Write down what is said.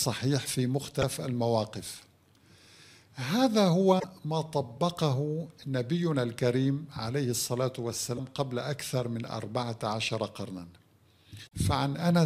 صحيح في مختلف المواقف هذا هو ما طبقه نبينا الكريم عليه الصلاة والسلام قبل أكثر من أربعة عشر قرنا فعن أنس